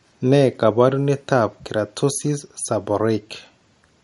Ne kaabarunetap Keratosis, seborrheic?